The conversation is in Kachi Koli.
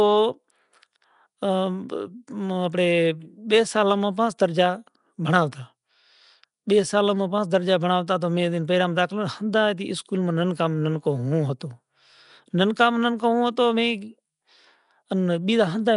ما اپڑے بہ سال ما پاس درجہ بھنڑاوتا۔ بہ سال ما پاس درجہ بھنڑاوتا تو مے پیرم داخلہ دا تھی اسکول ما نن کام نن کو ھوں ھتو۔ نن کام نن کو ھوں ھتو میں بیجا ھتا